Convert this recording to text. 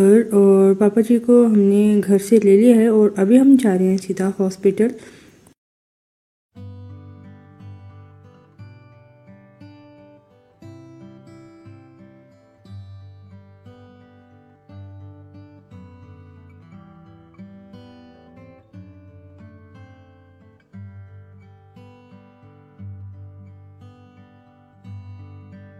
घर और पापा जी को हमने घर से ले लिया है और अभी हम जा रहे हैं सीधा हॉस्पिटल